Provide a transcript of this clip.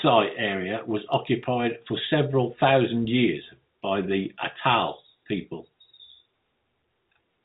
Dasi area was occupied for several thousand years by the Atayal people.